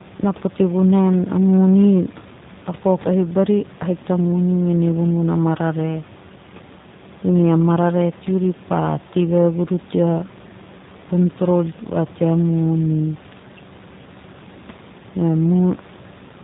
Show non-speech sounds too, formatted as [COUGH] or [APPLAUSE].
Na pope vonaen a moni pa kaokahi bari. a haiki ta moni mene von bona mararae. vaen ei a mararae teori pa tei vaevuru tea'control'vaa tea moni. Mea moni [UNINTELLIGIBLE]